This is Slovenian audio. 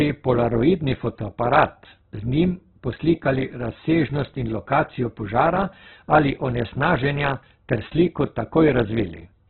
polaroidni fotoaparat, z njim poslikali razsežnost in lokacijo požara ali onesnaženja ter sliko takoj razvili.